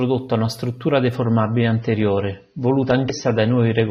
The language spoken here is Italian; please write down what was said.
introdotta una struttura deformabile anteriore, voluta anch'essa dai nuovi